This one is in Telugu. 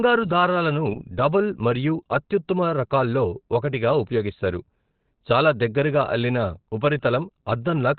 బంగారు దారాలను డబుల్ మరియు అత్యుత్తమ రకాల్లో ఒకటిగా ఉపయోగిస్తారు, చాలా దగ్గరగా అల్లిన ఉపరితలం అద్దంలా